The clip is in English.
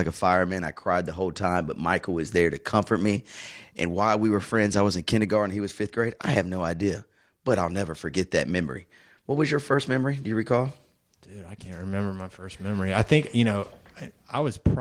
a fireman. I cried the whole time, but Michael was there to comfort me. And while we were friends, I was in kindergarten, he was fifth grade. I have no idea, but I'll never forget that memory. What was your first memory? Do you recall? Dude, I can't remember my first memory. I think, you know, I was